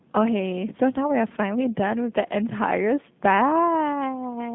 okay so now we're finally done with the entire stack